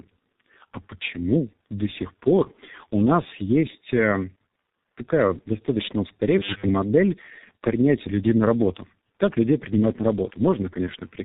а почему до сих пор у нас есть э, такая достаточно устаревшая модель принятия людей на работу. Как людей принимать на работу? Можно, конечно, по